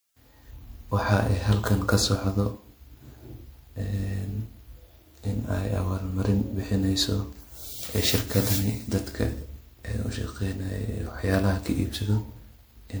Waxaa ee halkan ka socdo, in ay abaalmarin bixineyso shirkadani dadka ushaqeeynayey waxyaalaha ka iibsado